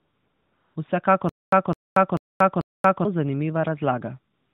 Vsekakor zanimiva razlaga.